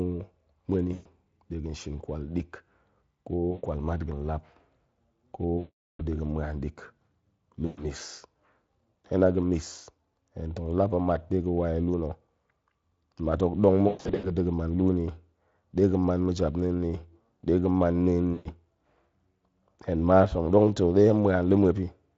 ma̱en ni de ga̱n shin kwal nik ko kwal mat ga̱n lap, ko de ga̱nma̱an nik luu mis. hen a ga̱ mis, hen tong lap mat ɗe ga̱ wa i luu na̱, mat hok ɗong muk ta̱ ɗe ga̱ da̱ man luu ni i, ɗe ga̱ man ma̱japnen ni i, ɗe ga̱ man neen neen i, hen ma tong ɗong ta̱ ɗe hen ma̱an luu muop i